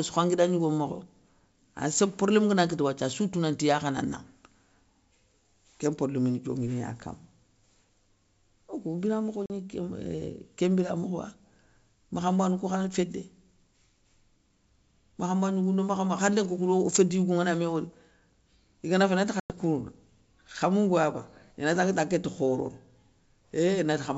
kho an nguida gnigo mokho, assop porlém ngana nkita wathia assouye tou nanti yi khana nanŋa, kén porlém ini dionguiniya kama. Okou o biramokho gni euuuhh kén mbira mokhoa, makhanbanou kou khaaani fédé, makhanba gnigou ndo makhanba khar lénki okou do o féde yigou ngana mé wori, igana féné onanti kourounou, kha moungouaba, inati angati anké nta khorono euuuh nati kha